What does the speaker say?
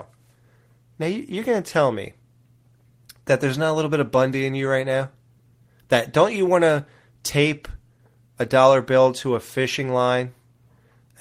Now, you're going to tell me that there's not a little bit of Bundy in you right now? That don't you want to tape a dollar bill to a fishing line